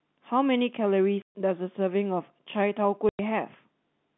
how many calories does a serving of Chai Tow Kway have